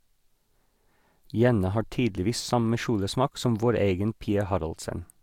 Jenna har tydeligvis samme kjolesmak som vår egen Pia Haraldsen.